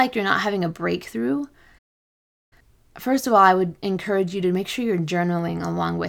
like you're not having a breakthrough, first of all, I would encourage you to make sure you're journaling along with